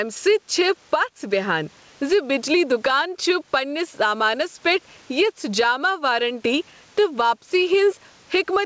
امہ سۭتۍ چھےٚ پژھ بہیان زِ بجلی دکان چھ پنٛنس سامانس پٮ۪ٹھ یژھہ جامع وارنٹی تہٕ واپسی ہنٛز حكمت